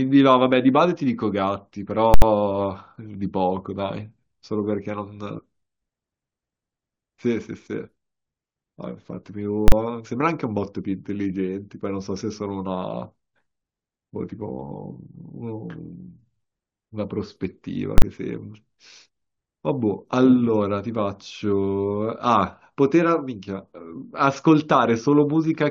Quindi no, vabbè, di base ti dico gatti, però di poco, dai, solo perché non... Sì, sì, sì. No, infatti, mi devo- sembra anche un botto più intelligenti, poi non so se sono una, boh, tipo, un- una prospettiva che sembra. Oh, boh, allora ti faccio... Ah, poter, ah, minchia, eh, ascoltare solo musica